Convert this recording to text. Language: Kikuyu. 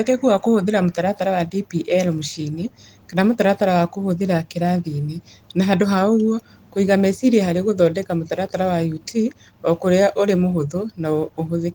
ũhotekeku wa kũhũthĩra mũtaratara wa DPL mũciĩ-inĩ kana mũtaratara wa kũhũthĩra kĩrathi-inĩ, na handũ ha ũguo kũiga meciria harĩ gũthondeka mũtaratara wa UT ũkorũo ũrĩ mũhũthũ na ũhũthĩkaga.